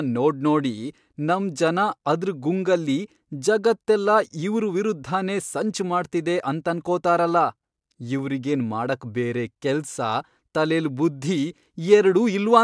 ನೋಡ್ನೋಡಿ ನಮ್ ಜನ ಅದ್ರ್ ಗುಂಗಲ್ಲಿ ಜಗತ್ತೆಲ್ಲ ಇವ್ರ್ ವಿರುದ್ಧನೇ ಸಂಚ್ ಮಾಡ್ತಿದೆ ಅಂತನ್ಕೊತಾರಲ, ಇವ್ರಿಗೇನ್ ಮಾಡಕ್ ಬೇರೆ ಕೆಲ್ಸ, ತಲೆಲ್ ಬುದ್ಧಿ ಎರ್ಡೂ ಇಲ್ವಾಂತ!